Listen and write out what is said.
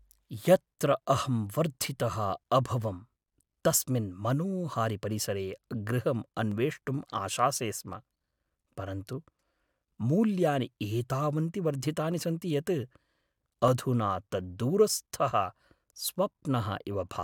यत्र अहं वर्धितः अभवं तस्मिन् मनोहारिपरिसरे गृहम् अन्वेष्टुं आशासे स्म परन्तु मूल्यानि एतावन्ति वर्धितानि सन्ति यत् अधुना तत् दूरस्थः स्वप्नः इव